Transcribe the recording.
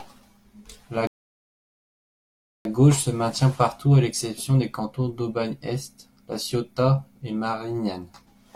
La gauche se maintient partout à l'exception des cantons d'Aubagne-Est, la Ciotat et Marignane.